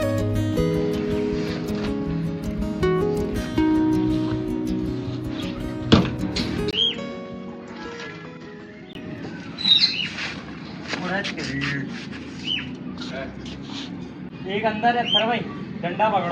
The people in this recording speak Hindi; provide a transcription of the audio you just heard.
एक अंदर है भाई डंडा पकड़ो